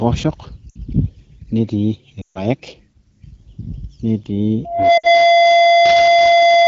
impooshok netii irpayek netii impuka kuna